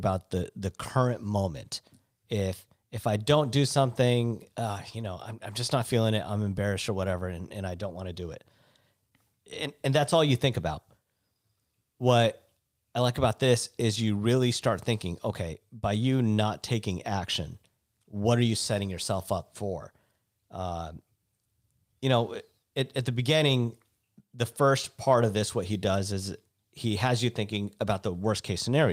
about the the current moment if if I don't do something, uh, you know, I'm, I'm just not feeling it. I'm embarrassed or whatever, and, and I don't want to do it. And, and that's all you think about. What I like about this is you really start thinking, okay, by you not taking action, what are you setting yourself up for? Uh, you know, it, at the beginning, the first part of this, what he does is he has you thinking about the worst case scenario,